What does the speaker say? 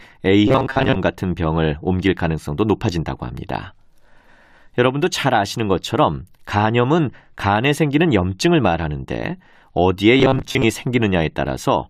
A형 간염 같은 병을 옮길 가능성도 높아진다고 합니다. 여러분도 잘 아시는 것처럼 간염은 간에 생기는 염증을 말하는데 어디에 염증이 생기느냐에 따라서